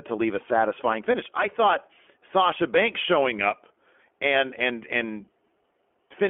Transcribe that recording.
to leave a satisfying finish? I thought Sasha Banks showing up and and and